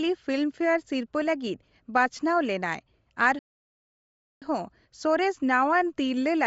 Filmfare ᱥᱤᱨᱯᱟᱹ ᱞᱟᱹᱜᱤᱫ ᱵᱟᱪᱷᱚᱱᱟᱣ ᱞᱮᱱᱟᱭ ᱟᱨᱦᱚᱸ ᱥᱚᱨᱮᱥ ᱱᱟᱣᱟᱱ ᱛᱤᱨᱞᱟᱹ